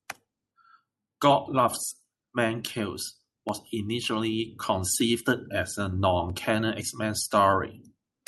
"God Loves, Man Kills" was initially conceived as a non-canon X-Men story.